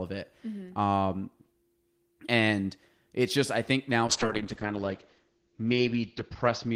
of it. Mm-hmm. Um, and it's just, I think now starting to kind of like maybe depressed me